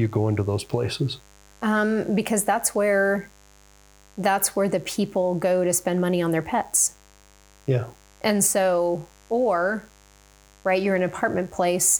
going to those places? Um, because that's where that's where the people go to spend money on their pets. Yeah. And so, or right, you're in an apartment place